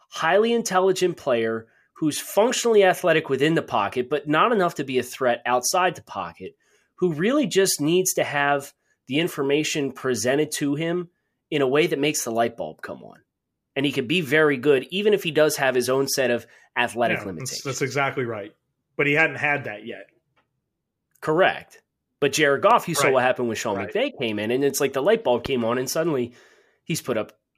highly intelligent player who's functionally athletic within the pocket, but not enough to be a threat outside the pocket, who really just needs to have the information presented to him in a way that makes the light bulb come on. And he could be very good, even if he does have his own set of athletic yeah, limitations. That's, that's exactly right. But he hadn't had that yet. Correct. But Jared Goff, you right. saw what happened when Sean right. McVay came in, and it's like the light bulb came on, and suddenly he's put up